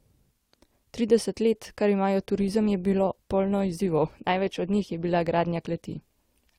Trideset let, kar imajo turizem, je bilo polno izzivov, največji od njih je bila gradnja kleti.